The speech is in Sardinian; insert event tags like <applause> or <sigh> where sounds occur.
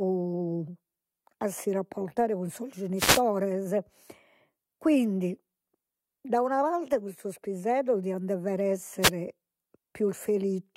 puru <hesitation> a si rapportare cun sos genitores, quindi da una parte custos piseddos dian dever esser pius felizzes,